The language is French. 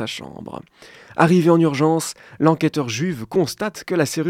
chambre. Arrivé en urgence, l'enquêteur juve constate que la serrure